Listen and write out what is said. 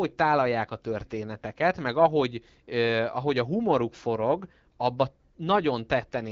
tálalják a történeteket, meg ahogy, eh, ahogy a humoruk forog, abba nagyon tetten